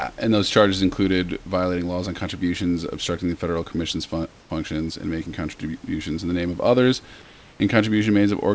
and those charges included violating laws on contributions, obstructing the federal commission's fun- functions, and making contributions in the name of others, and contribution made of